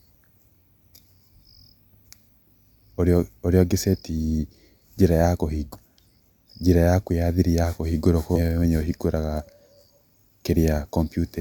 ũrĩa ũngĩceti, njĩra ya kũhingũra, njĩra yaku ya thiri ya kũhingũra, nĩyo yenyewe ĩhingũraga kĩrĩa kompiuta